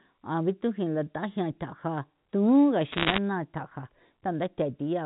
a bithujin la thajia thu ngaxin ngana thaja thanthete thia